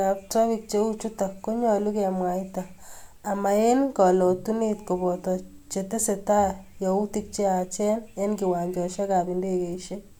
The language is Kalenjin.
traffic cheu chotok konyalu kemwaita ama eng kalotunet koboto chetesetai yautiik cheyachen eng kiwanjosyekab indegeisyek.